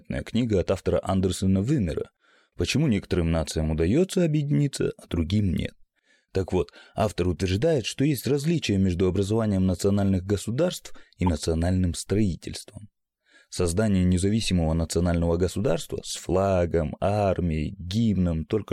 книга от автора Андерсона Вимера «Почему некоторым нациям удается объединиться, а другим нет». Так вот, автор утверждает, что есть различия между образованием национальных государств и национальным строительством. Создание независимого национального государства с флагом, армией, гимном, только